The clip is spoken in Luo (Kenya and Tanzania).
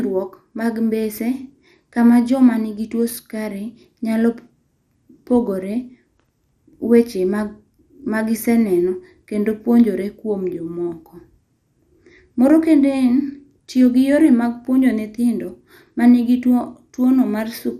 konyruok mag mbese kama joma nigi tuwo sukari nyalo pogore weche magiseneno kendo puonjore kuom jomoko. Moro kendo en tiyo gi yore mag puonjo nyithindo manigi tuwono mar